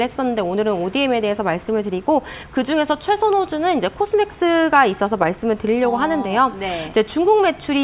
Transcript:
했었는데 오늘은 ODM 제품에 대해서 말씀을 드리고 그 중에서 최선호주는 이제 코스맥스가 있어서 말씀을 드리려고 어, 하는데요. 네. 이제 중국 매출이